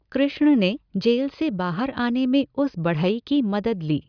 कृष्ण ने जेल से बाहर आने में उस बढ़ई की मदद ली।